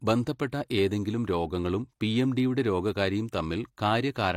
ബന്ധപ്പെട്ട ഏതെങ്കിലും രോഗങ്ങളും പിഎംഡിയുടെ രോഗകാരിയും തമ്മിൽ കാര്യകാരണ